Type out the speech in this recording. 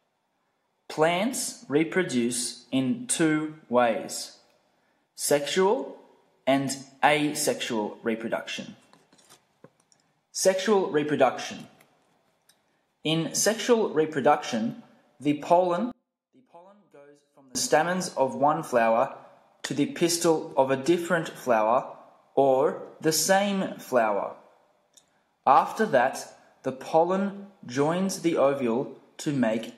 Plants reproduce in two ways sexual and asexual reproduction. Sexual reproduction. In sexual reproduction, the pollen, the pollen goes from the stamens of one flower to the pistil of a different flower or the same flower. After that, the pollen joins the ovule to make